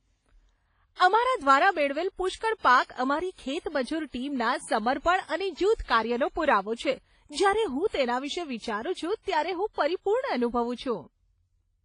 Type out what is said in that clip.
અમારા દ્વારા મેળવેલ પુષ્કળ પાક અમારી ખેત મજૂર ટીમના સમર્પણ અને જૂથકાર્યનો પુરાવો છે. જ્યારે હું તેના વિશે વિચારું છું ત્યારે હું પરિપૂર્ણ અનુભવું છું.